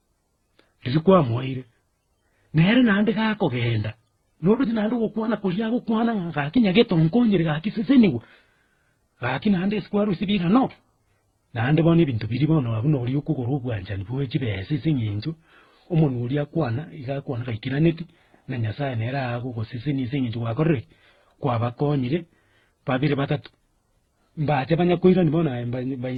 Riria kwamoire, nere naende gakongenda, noroche naende ogokwana koria agokwana ng'a gaki nyagete onkonyire gaki seseniwa, gaki naende ase kwarusia birane oo, naende bono ebinto biria bono abwo norio okogora obwanchani bwa echibese ase eng'encho omonwe oria akwana, iga akwana gaikareneti na nyasaye nere agogoseseni ase eng'encho gwakorire ki, kwabakonyire, babere batato. mbache banya koirani bono aye mba